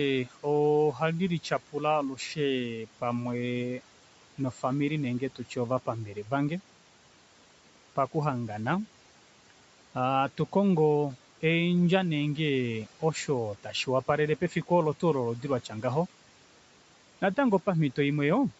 ohandi lityapula oo ohandi lityapula alushe pamwe nofamili nenge tutye ovapambele vange pakuhangana hatukongo eendja nenge osho tashi wapalele pefiku olo twoo olo loludi latya ngaho natango pamito imwe yoo